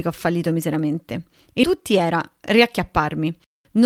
che ho fallito miseramente. Il tutti era riacchiapparmi. Non